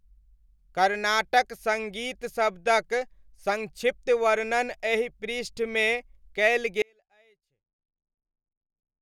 कर्नाटक सङ्गीत शब्दक संक्षिप्त वर्णन एहि पृष्ठमे कयल